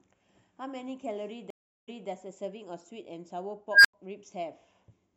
how many calorie does a serving of sweet and sour pork ribs have